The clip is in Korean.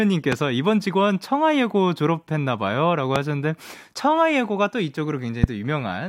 문정현님께서 이번 직원 청하예고 졸업했나봐요. 라고 하셨는데, 청하예고가 또 이쪽으로 굉장히 또 유명한